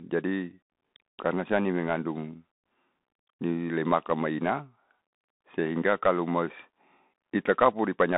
jadi karna siam mengandung ni lemak amoina sehingga kalu masih tita kapuri